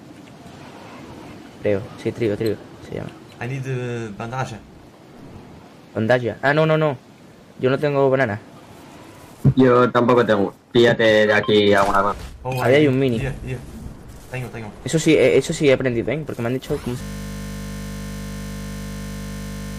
Creo, sí, trío, trío, se llama. I need the eh, Ah, no, no, no. Yo no tengo banana. Yo tampoco tengo. Píllate de aquí alguna cosa. Oh, ahí hay un mini. Tengo, tengo. Eso sí, eh, eso sí he aprendido, ¿eh? Porque me han dicho cómo se